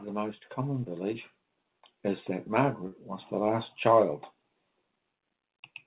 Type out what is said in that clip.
The most common belief is that Margaret was the last child.